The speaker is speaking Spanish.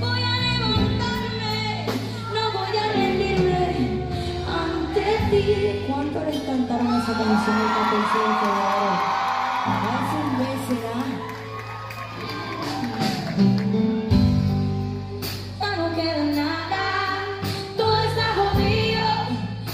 ¿cuánto les cantaron esa canción el 14 Hace un beso. será. Ya no queda nada, todo está jodido,